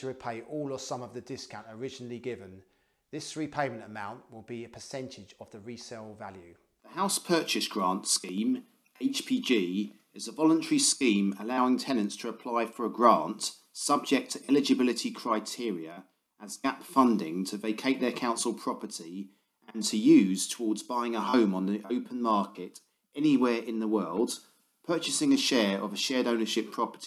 to repay all or some of the discount originally given. This repayment amount will be a percentage of the resale value. The House Purchase Grant Scheme, HPG, is a voluntary scheme allowing tenants to apply for a grant subject to eligibility criteria as gap funding to vacate their council property and to use towards buying a home on the open market anywhere in the world, purchasing a share of a shared ownership property